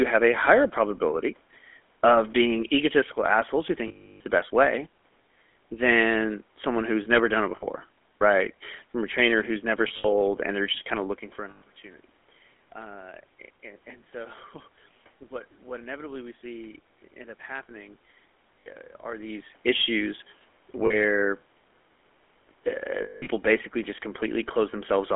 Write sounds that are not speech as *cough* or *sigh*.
have a higher probability of being egotistical assholes who think the best way than someone who's never done it before, right? From a trainer who's never sold and they're just kind of looking for an opportunity. Uh, and, and, so, *laughs* what what inevitably we see end up happening uh, are these issues where uh, people basically just completely close themselves